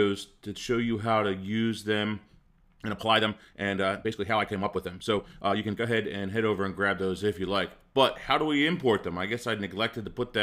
to show you how to use them and apply them and uh, basically how I came up with them. So uh, you can go ahead and head over and grab those if you like. But how do we import them? I guess I neglected to put